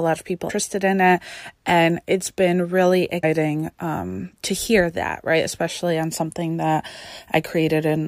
lot of people interested in it, and it's been really exciting um, to hear that, right? Especially on something that I created and